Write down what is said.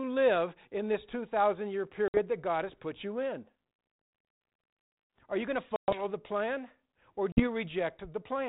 live in this 2,000 year period that God has put you in? Are you going to follow the plan or do you reject the plan?